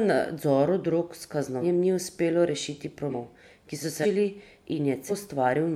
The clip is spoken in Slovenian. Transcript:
nadzoru drog s kaznovanjem ni uspelo rešiti problemov, ki so se nakopičili, in je ustvaril